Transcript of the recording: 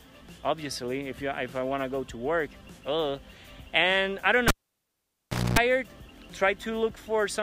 Obviously, if, you, if I want to go to work, ugh. And I don't tired, try to look for